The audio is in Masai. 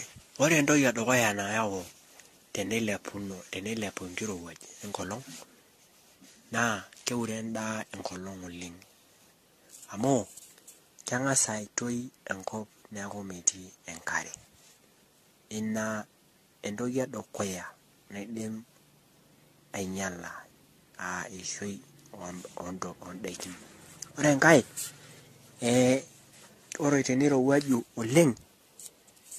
ore entoki edukuya nayau tenilepu enkirowuaj enkolong' naa keure edaa enkolong' oleng' naa keng'as aitoi enkop neeku metii enkare, ina entoki edukuya naidim anyiala aa eishoi oo idaikin, ore enkae ore teneirowuaju oleng'